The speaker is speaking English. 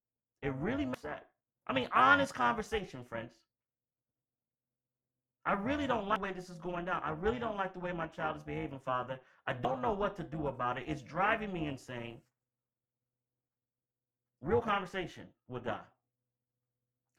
It really makes upset. I mean, honest conversation, friends. I really don't like way this is going down. I really don't like the way my child is behaving, Father. I don't know what to do about it. It's driving me insane. Real conversation with God.